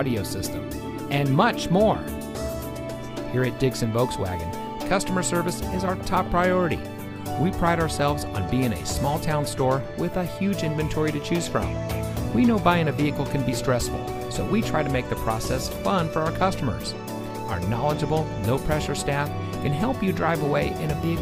audio system, and much more. Here at Dixon Volkswagen, customer service is our top priority. We pride ourselves on being a small town store with a huge inventory to choose from. We know buying a vehicle can be stressful, so we try to make the process fun for our customers. Our knowledgeable, no pressure staff can help you drive away in a vehicle